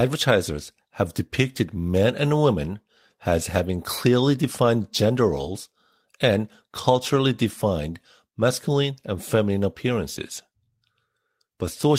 advertisers have depicted men and women as having clearly defined gender roles and culturally defined masculine and feminine appearances. But social